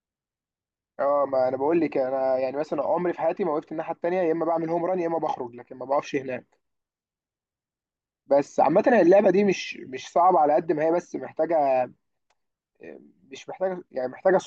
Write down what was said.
اه ما أنا بقول لك أنا يعني مثلا عمري في حياتي ما وقفت الناحية التانية يا إما بعمل هوم ران يا إما بخرج لكن ما بقفش هناك بس عامة اللعبة دي مش مش صعبة على قد ما هي بس محتاجة مش محتاجة يعني محتاجة